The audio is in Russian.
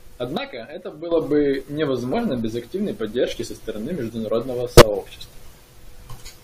Однако это было бы невозможно без активной поддержки со стороны международного сообщества.